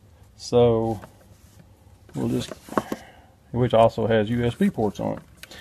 so we'll just which also has USB ports on it